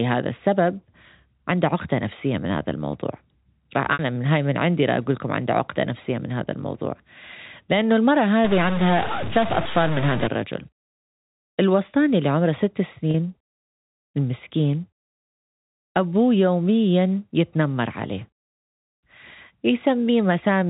ولهذا السبب عنده عقدة نفسية من هذا الموضوع راح أنا من هاي من عندي راح أقول لكم عنده عقدة نفسية من هذا الموضوع لأنه المرأة هذه عندها ثلاث أطفال من هذا الرجل الوسطاني اللي عمره ست سنين المسكين أبوه يوميا يتنمر عليه يسميه مسامي